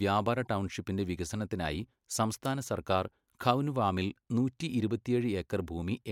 വ്യാപാര ടൗൺഷിപ്പിൻ്റെ വികസനത്തിനായി സംസ്ഥാന സർക്കാർ ഖൗനുവാമിൽ നൂറ്റി ഇരുപത്തിയേഴ് ഏക്കർ ഭൂമി